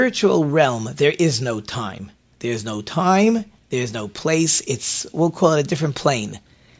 spiritual realm, there is no time. There's no time. There's no place. It's we'll call it a different plane.